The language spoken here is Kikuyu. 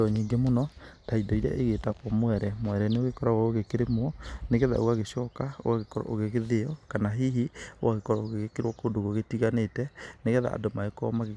nyingĩ mũno ta indo iria igĩtagwo mwere. Mwere nĩ ũgĩkoragwo ũgĩkĩrĩmwo nĩ getha ũgagĩcoka ũgagĩkorwo ũgĩgĩthĩo, kana hihi ũgagĩkorwo ũgĩkĩrwo kũndũ gũtiganĩte. Nĩ getha magagĩkorwo